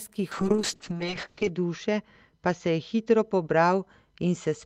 hrust mehke duše pa se je hitro pobral in se